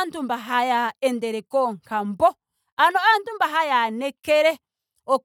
kaantu mba haya endele koonkambo. Ano aantu mbo haya anekele. Oko